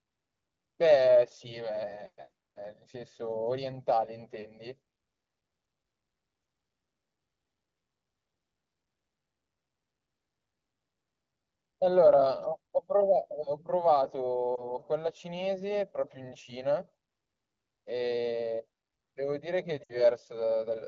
Beh, sì, beh, eh, nel senso orientale intendi? Allora, ho ho prova- ho provato quella cinese proprio in Cina e devo dire che è diversa da- dal,